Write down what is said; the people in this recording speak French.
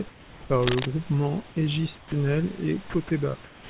par le groupement Egis Tunnels et Coteba.